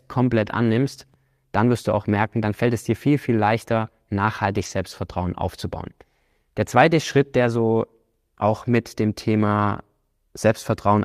komplett annimmst, dann wirst du auch merken, dann fällt es dir viel, viel leichter, nachhaltig Selbstvertrauen aufzubauen. Der zweite Schritt, der so auch mit dem Thema Selbstvertrauen